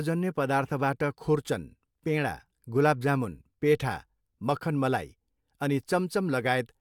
दुग्धजन्य पदार्थबाट खुर्चन, पेँडा, गुलाब जामुन, पेठा, मक्खन मलाई अनि चमचमलगायत